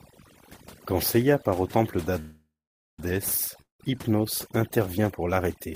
Quand Seiya part au temple d’Hadés, Hypnos intervient pour l’arrêter.